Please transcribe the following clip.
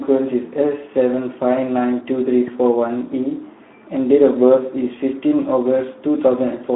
sequence IS S seven five nine two three four one E and Date of birth IS fifteen August two thousand and